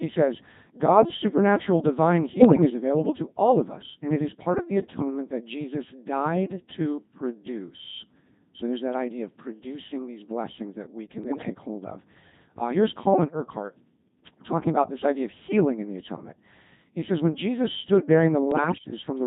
He says, God's supernatural divine healing is available to all of us, and it is part of the atonement that Jesus died to produce. So there's that idea of producing these blessings that we can then take hold of. Uh, here's Colin Urquhart talking about this idea of healing in the atonement. He says, When Jesus stood bearing the lashes from the